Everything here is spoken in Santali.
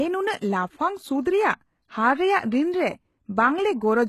ᱱᱩᱱᱟᱹᱜ ᱞᱟᱯᱷᱟᱝ ᱥᱩᱫ ᱨᱮᱭᱟᱜ ᱦᱟᱨ ᱨᱮᱭᱟᱜ ᱨᱤᱱ ᱨᱮ ᱵᱟᱝ ᱞᱮ ᱜᱚᱨᱚᱡᱚᱜ